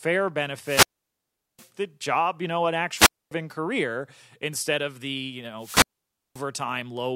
fair benefits, the job, you know, an actual living career instead of the, you know, overtime, low